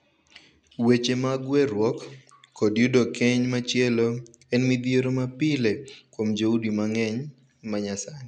Weche mag weruok kod yudo keny machielo en midhiero ma pile kuom joudi mang'eny ma nyasani.